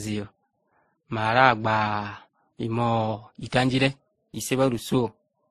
maragba humor itamjire se bha roso